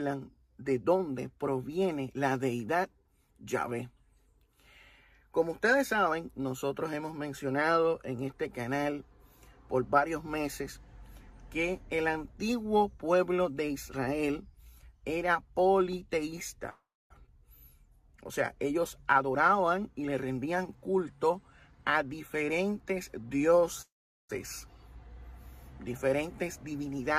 hablan de dónde proviene la deidad Yahvé. Como ustedes saben, nosotros hemos mencionado en este canal por varios meses que el antiguo pueblo de Israel era politeísta. O sea, ellos adoraban y le rendían culto a diferentes dioses, diferentes divinidades